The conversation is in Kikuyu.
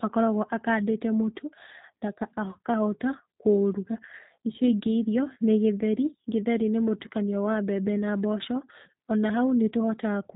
akoragwo akandĩte mũtu, akahota kũuruga. Icio ingĩ irio, nĩ gĩtheri, gĩtheri nĩ mũtukanio wa mbembe na mboco, ona hau nĩtũhotaga